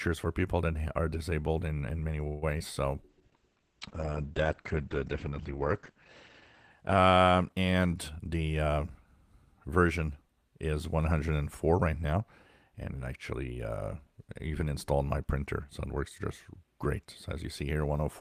for people that are disabled in, in many ways, so uh, that could uh, definitely work. Um, and the version is 104 right now and actually uh, even installed my printer. So it works just great. So as you see here,